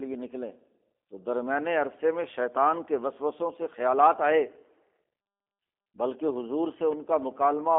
لیے نکلیں تو درمیان عرصے میں شیطان کے وسوسوں سے خیالات آئے بلکہ حضور سے ان کا مکالمہ اور